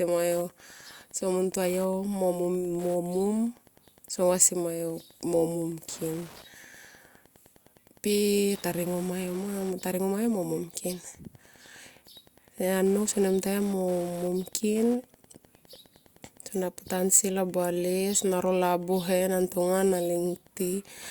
yo so mungtua yo mo mom so vasimo mo mom ngkin pe taringomayo ma taringomayo mo mom ngkin. Annou sene mungtua yo mo mom ngkin sona pu tansi lo bale yo sona ro labuhe na ntonga na lingit